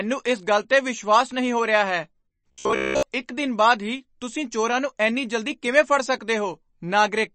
ਇਸ ਗੱਲ 'ਤੇ ਵਿਸ਼ਵਾਸ ਨਹੀਂ ਹੋ ਰਿਹਾ ਹੈ ਚੋਰੀ ਤੋਂ ਇੱਕ ਦਿਨ ਬਾਅਦ ਹੀ ਤੁਸੀਂ ਚੋਰਾਂ ਨੂੰ ਇੰਨੀ ਜਲਦੀ ਕਿਵੇਂ ਫੜ ਸਕਦੇ ਹੋ? ਨਾਗਰਿਕ